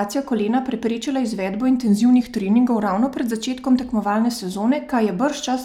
kolena preprečila izvedbo intenzivnih treningov ravno pred začetkom tekmovalne sezone, kar je bržčas